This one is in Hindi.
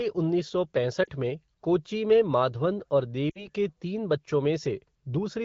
उन्नीस सौ पैंसठ में कोच्चि में माधवन और देवी के तीन बच्चों में से दूसरी